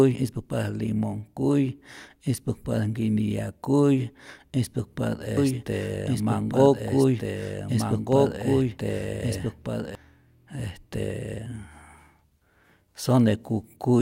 ispäkpatät limonh kuy, ispäkpatät nkiniya kuy, ispäkpatät manhko kuy, ispäkpatät est estee sone ku